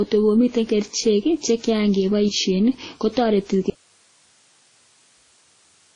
kerchek che kikoboishen ako